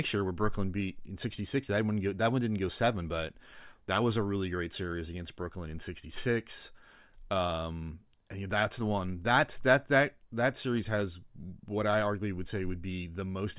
year where Brooklyn beat in '66, that one go, that one didn't go seven, but that was a really great series against Brooklyn in '66. Um, that's the one. That's that that that series has what I arguably would say would be the most